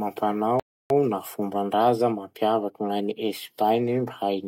amam-panao na fomban-draza mampiavaky gn'any Espagny hainao?